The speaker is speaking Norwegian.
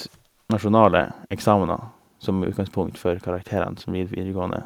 nasjonale eksamener som utgangspunkt for karakterene som i videregående.